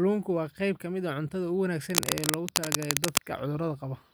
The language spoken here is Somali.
Kalluunku waa qayb ka mid ah cuntada ugu wanaagsan ee loogu talagalay dadka cudurrada qaba.